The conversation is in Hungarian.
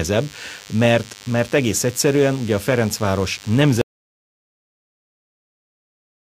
nehezebb, mert, mert egész egyszerűen ugye a Ferencváros nemzetközi